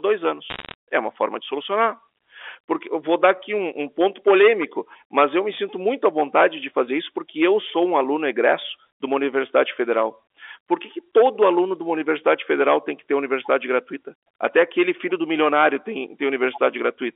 dois anos. É uma forma de solucionar. Porque eu vou dar aqui um, um ponto polêmico, mas eu me sinto muito à vontade de fazer isso porque eu sou um aluno egresso de uma universidade federal. Por que, que, todo aluno de uma universidade federal tem que ter universidade gratuita? Até aquele filho do milionário tem, tem universidade gratuita.